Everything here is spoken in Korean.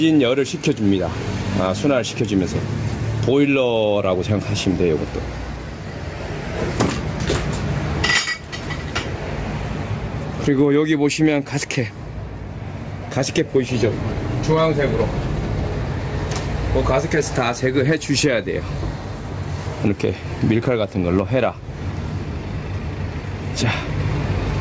열을 식혀줍니다 아, 순환을 시켜주면서 보일러라고 생각하시면 돼요 이것도 그리고 여기 보시면 가스켓 가스켓 보이시죠? 주황색으로 그 뭐 가스켓을 다 제거해 주셔야 돼요 이렇게 밀칼 같은 걸로 해라 자